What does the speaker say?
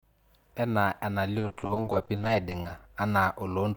enaa enalio too nkuapi naidinga anaa oloontolou